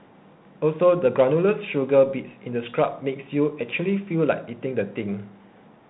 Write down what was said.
also the granular sugar bits in the scrub makes you actually feel like eating the thing